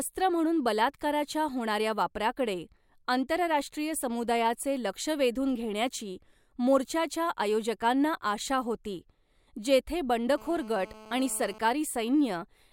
शस्त्र म्हणून बलात्काराच्या होणाऱ्या वापराकडे आंतरराष्ट्रीय समुदायाचे लक्ष वेधून घेण्याची मोर्चाच्या आयोजकांना आशा होती, जेथे बंडखोर गट आणि सरकारी सैन्य